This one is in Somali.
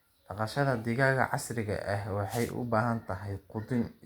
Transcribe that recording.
Dhaqashada digaaga casriga ah waxay u baahan tahay quudin